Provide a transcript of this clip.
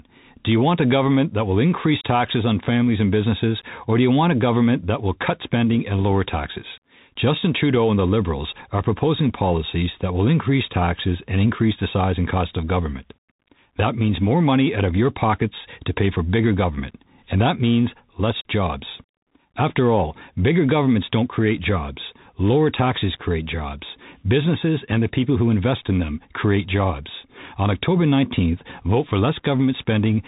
Do you want a government that will increase taxes on families and businesses, or do you want a government that will cut spending and lower taxes? Justin Trudeau and the Liberals are proposing policies that will increase taxes and increase the size and cost of government. That means more money out of your pockets to pay for bigger government, and that means less jobs. After all, bigger governments don't create jobs. Lower taxes create jobs. Businesses and the people who invest in them create jobs. On October 19th, vote for less government spending